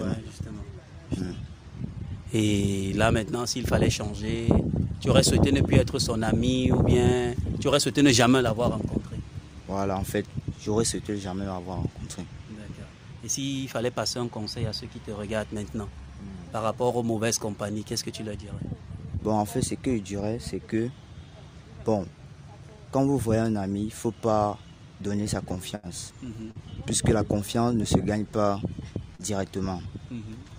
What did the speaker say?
Et là, maintenant, s'il fallait changer, tu aurais souhaité ne plus être son ami ou bien tu aurais souhaité ne jamais l'avoir rencontré Voilà, en fait, j'aurais souhaité ne jamais l'avoir rencontré. D'accord. Et s'il fallait passer un conseil à ceux qui te regardent maintenant par rapport aux mauvaises compagnies, qu'est-ce que tu leur dirais Bon, en fait, ce que je dirais, c'est que, bon, quand vous voyez un ami, il ne faut pas donner sa confiance, mhm. puisque la confiance ne se gagne pas directement, mhm.